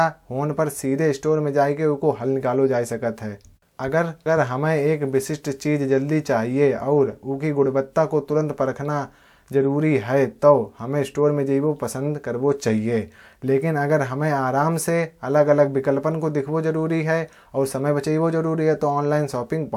होने पर सीधे स्टोर में जाकर उन्हें हल निकालने की सुविधा होती है। अगर सर हमें एक विशिष्ट चीज़ जल्दी चाहिए और उनकी गुणवत्ता को तुरंत परखना ज़रूरी है। तो हमें स्टोर में जाना पसंद है। लेकिन अगर हमें आराम से अलग अलग विकल्पों को देखना ज़रूरी है और समय बचाना भी है। तो ऑनलाइन शॉपिंग